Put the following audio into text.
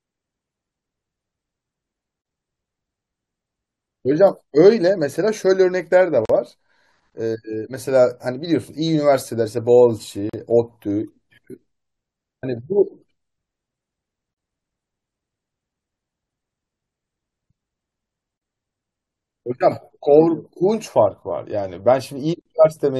Hocam öyle mesela şöyle örnekler de var. Ee, e, mesela hani biliyorsun iyi üniversiteler işte Boğaziçi, ODTÜ. Hani bu hocam korkunç fark var. Yani ben şimdi iyi üniversite